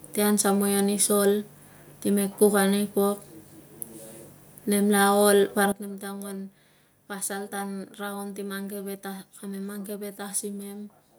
tian samui ani sol time kuk ani pok nem la ol parik nem ta nguan raunan si keve lasimem